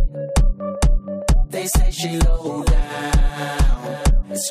They say she low down It's